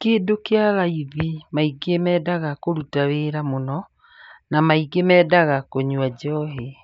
kĩndu kĩa raithi, maingĩ mendaga kũruta wĩra mũno na maingĩ mendaga kunywa njohi